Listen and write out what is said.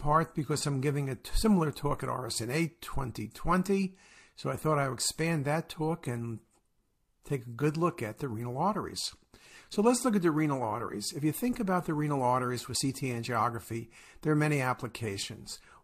part because I'm giving a similar talk at RSNA 2020, so I thought I would expand that talk and take a good look at the renal arteries. So let's look at the renal arteries. If you think about the renal arteries with CT angiography, there are many applications.